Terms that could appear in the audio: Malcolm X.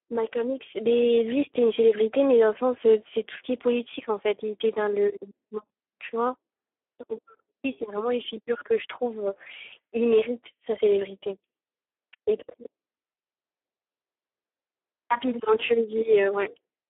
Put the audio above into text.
Malcolm X, mais lui, c'était une célébrité, mais dans le sens, euh, c'est tout ce qui est politique, en fait. Il était dans le... Tu vois? Donc, lui, c'est vraiment une figure que je trouve, euh, il mérite sa célébrité. Et donc, rapidement, tu me dis, euh, ouais,